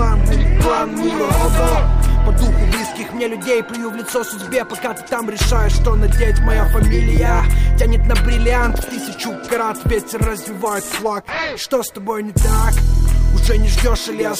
клан, клан Мурода По духу близких мне людей Плюю в лицо судьбе, пока ты там решаешь, что надеть Моя фамилия тянет на бриллиант в тысячу крат. Ветер развивает флаг, что с тобой не так? Уже не ждешь или